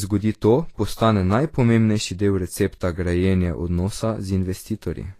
zgodi to, postane najpomembnejši del recepta grajenje odnosa z investitorji.